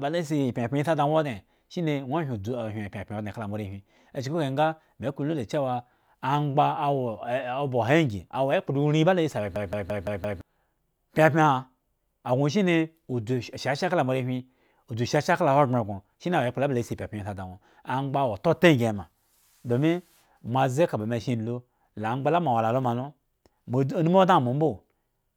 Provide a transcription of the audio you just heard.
asi pyapyan asi da ŋwo odŋe shine ŋwo hyen dzu hyen pyapyan kala moarehwin chuku kahe nga me klolu dachew amgba awo oba oha angyi awo ekpla uri la ba si pyapyan pyapyan agŋo shine udzu shasha kala moarehwin udzu shasha kala ahogbren gŋo shimi wo ekpla la bo lo si pyapyan si ada ŋwo amgba wo otata angyi ema domi moaze ka ba me sheŋ lu, amgba la mo awo la loma lo moanumu odŋe amo mbo,